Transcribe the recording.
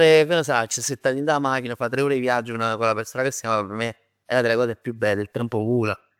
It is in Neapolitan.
stare, ch' n' sacc, assettat dint 'a machin, fa tre ore 'e viagg con la persona che si ama, p' me è una delle cose più belle ed il tempo vola.